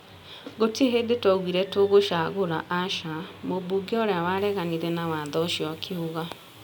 Gũtirĩ hingo twaugire tũgucagũra aca. Mũmbuge ũria wareganire na watho ũcio akiuga.